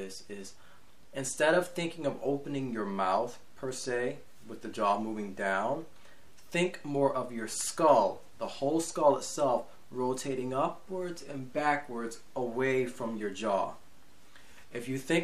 this is instead of thinking of opening your mouth per se with the jaw moving down, think more of your skull, the whole skull itself, rotating upwards and backwards away from your jaw. If you think